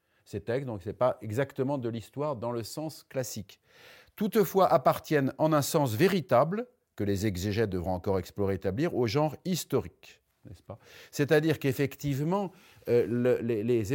Ces textes, donc, ce n'est pas exactement de l'histoire dans le sens classique. Toutefois, appartiennent en un sens véritable, que les exégètes devront encore explorer et établir, au genre historique. C'est-à-dire qu'effectivement, euh, les